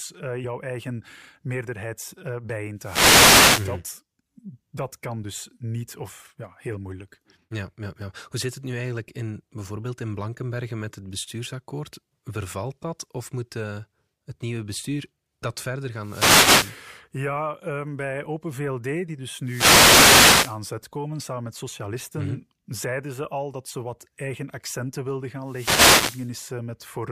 eh, jouw eigen meerderheid eh, bijeen te harken. Mm. Dat dat kan dus niet of ja, heel moeilijk. Ja, ja, ja. Hoe zit het nu eigenlijk in, bijvoorbeeld in Blankenbergen met het bestuursakkoord? Vervalt dat of moet eh, het nieuwe bestuur dat verder gaan uitvoeren? Ja, ehm, bij Open VLD, die dus nu eh, mee aan zet komen, samen met socialisten, mhm zeiden ze al dat ze wat eigen accenten wilden gaan leggen. Ze gingen eens eh, met